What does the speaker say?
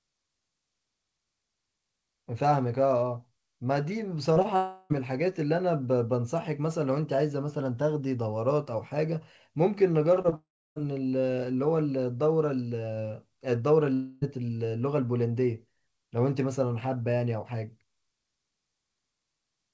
فاهمك اه اه ما دي بصراحة من الحاجات اللي أنا ب- بنصحك مثلا لو أنت عايزة مثلا تاخدي دورات أو حاجة ممكن نجرب ال- اللي هو الدورة ال- الدورة اللي بتاعت اللغة البولندية لو أنت مثلا حابة يعني أو حاجة